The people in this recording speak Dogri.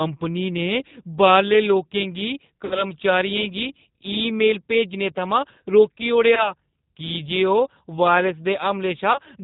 कंपनी ने बाह्‌रले लोकें गी कर्मचारियें गी ईमेल भेजने थमां रोकी ओड़ेआ की जे ओह् वायरस दे हमलें शा